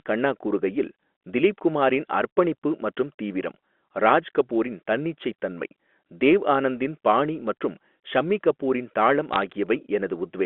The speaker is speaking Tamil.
கன்னா கூறுகையில், 'திலீப் குமாரின் அர்ப்பணிப்பு மற்றும் தீவிரம், ராஜ் கபூரின் தன்னிச்சைத்தன்மை, தேவ் ஆனந்தின் பாணி மற்றும் ஷம்மி கபூரின் தாளம் ஆகியவை எனது